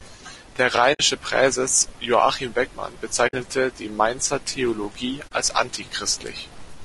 Der rheinische Präses Joachim Beckmann bezeichnete die Mainzer Theologie als antichristlich.